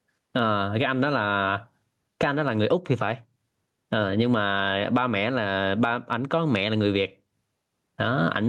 Ờ, cái anh đó là cái anh đó là người Úc thì phải Ờ, nhưng mà ba mẹ là ba ảnh có mẹ là người Việt đó ảnh